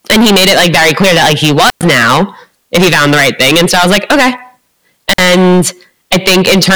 And he made it like very clear that like he was now if he found the right thing. And so I was like, okay. And I think in terms